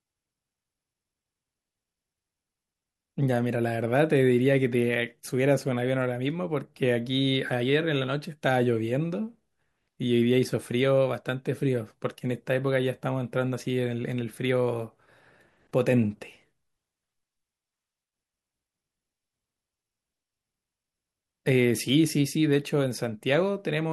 Ya, mira, la verdad te diría que te subieras a un avión ahora mismo porque aquí ayer en la noche estaba lloviendo y hoy día hizo frío, bastante frío, porque en esta época ya estamos entrando así en el, en el frío potente. Eh, sí, sí, sí. De hecho, en Santiago